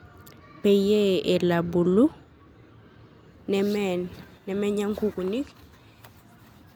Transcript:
peyie eloabulu nemeye, nemenya inkukuni